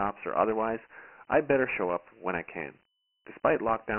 or otherwise, I'd better show up when I can. Despite lockdowns,